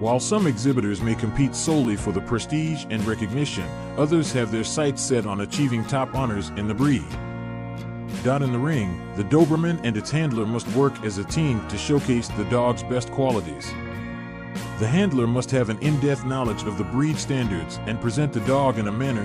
While some exhibitors may compete solely for the prestige and recognition, others have their sights set on achieving top honors in the breed. Down in the ring, the Doberman and its handler must work as a team to showcase the dog's best qualities. The handler must have an in-depth knowledge of the breed standards and present the dog in a manner